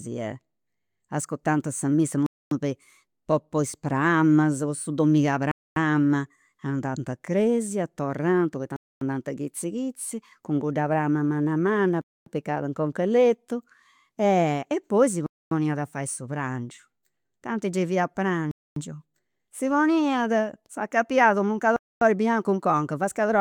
ascurtant sa missa, imui po po is pramas po su dominiga de pramas, andant a cresia, torrant, poita andant chizi chizi, cun cudda prama manna manna apicat in conca 'e letu e poi si poniat a fai su prangiu, tanti gei fiat prangiu, si poniat, s'acapiat u' mucadori biancu in conca, vascadroxia